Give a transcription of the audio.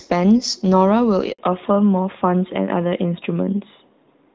expands Nora will it offer more funds and other instruments